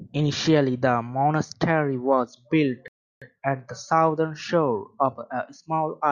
Initially the monastery was built at the southern shore of a small